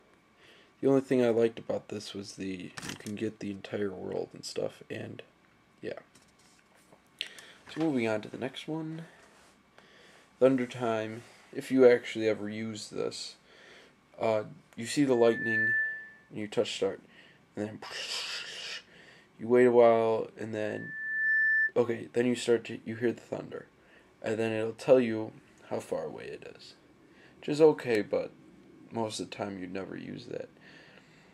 The only thing I liked about this was the, you can get the entire world and stuff, and yeah. So moving on to the next one. ThunderTime. If you actually ever use this, uh, you see the lightning, and you touch start, and then you wait a while, and then okay, then you start to you hear the thunder, and then it'll tell you how far away it is, which is okay, but most of the time you'd never use that.